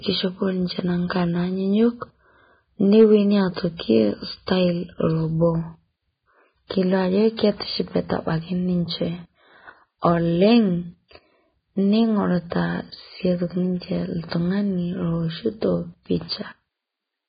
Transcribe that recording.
keishopo ninchee nankaan nanyuyuk niwueni aitokii style loboo. Keileo ajoo ketishipaata abaki ninchee oleng neing'orita sii aitokii ninchee ltung'ani loishito picha.